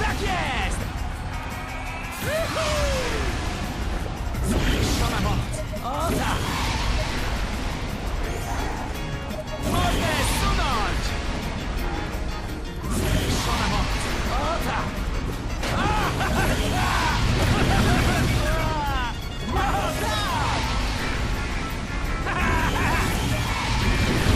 Jest! Wyszona moc! O